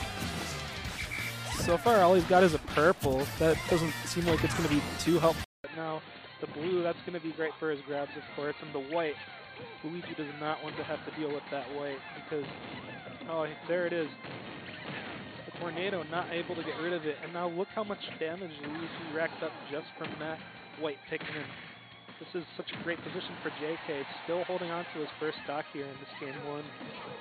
So far, all he's got is a purple. That doesn't seem like it's going to be too helpful, but now the blue, that's going to be great for his grabs, of course, and the white. Luigi does not want to have to deal with that white because, oh, there it is. The tornado not able to get rid of it, and now look how much damage Luigi racked up just from that white Pikmin. This is such a great position for JK, still holding on to his first stock here in this game one.